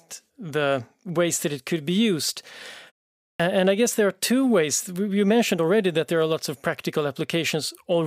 the ways that it could be used. And I guess there are two ways. You mentioned already that there are lots of practical applications